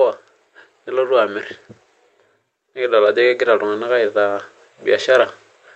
nelotu amit nikidol ajo kegira ltunganak aitaa biashara